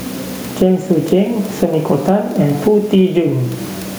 Chen Sucheng Sumiko Tan and Foo Tee Jun